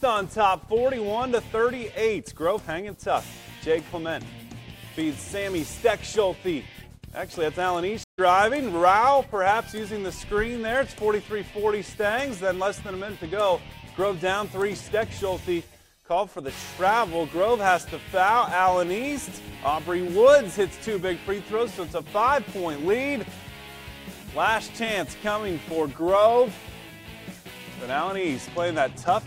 on top, 41 to 38. Grove hanging tough. Jake Clement feeds Sammy Stechschulte. Actually, that's Allen East driving. Rao perhaps using the screen there. It's 43-40 Stangs, then less than a minute to go. Grove down three. Stechschulte called for the travel. Grove has to foul. Allen East. Aubrey Woods hits two big free throws, so it's a five-point lead. Last chance coming for Grove. But Allen East playing that tough